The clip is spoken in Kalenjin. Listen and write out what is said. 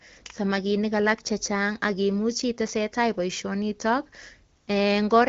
samakinik chechang ak imuchi itesetai boisionito en ngoret